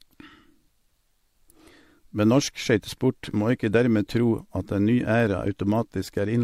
Men norsk skøytesport må ikke dermed tro at en ny æra automatisk er